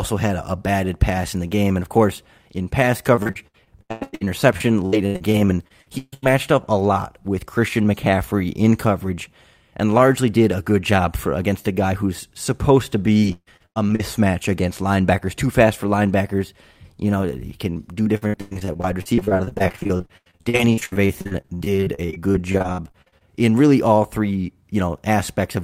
Also had a, a batted pass in the game. And of course, in pass coverage, had that interception late in the game. And he was matched up a lot with Christian McCaffrey in coverage and largely did a good job for against a guy who's supposed to be a mismatch against linebackers, too fast for linebackers, you know, he can do different things at wide receiver out of the backfield. Danny Trevathan did a good job in really all three, you know, aspects of